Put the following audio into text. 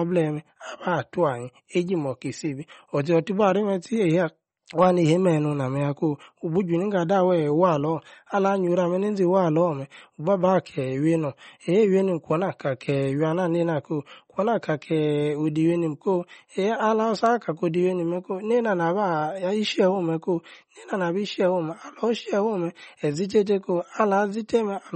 ableyi-meh. abatuanyi. eiji-moka isibi awor-tchi-tchi ti-bua rei-meh-tchiii-eihie wanei-hei meh-meh nu-nah-meh-yah koh. wubu-ju-ningo adah weeeh e-wallor. allah-yior-rameh neī-ȝi wallor-meh wubua-ba-keeh iwieinor. eihei. iwieinim kwor-na-kakeeh iwi-anah-neina koh. kwor-na kakeeeh odei iwieinim koh. eihei-alor-sa ka-ko-odey iwieinim-meh koh. neina naba-aaah e-share-orn-meh kor. neina-nabi share orn-meh. alor-share-oh-meh. eyi-ȝi tei-tei koh alah-ȝi-tei-meh. ahm